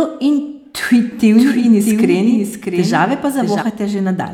intuitivni in iskreni, težave pa zavohate že na